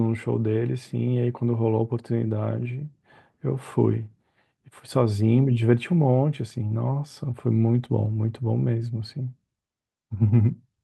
num show dele, sim, e aí quando rolou a oportunidade, eu fui. E Fui sozinho, me diverti um monte, assim. Nossa, foi muito bom, muito bom mesmo, assim.